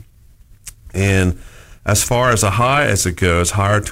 And as far as a high as it goes, higher